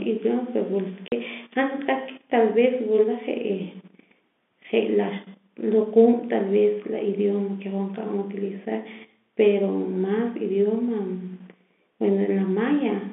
idioma pero wilkee' han niq'ar ke wula je' talvez je' luquub' talvez la idioma ke hoj nqa'an utulizar pero mas idioma bueno la maya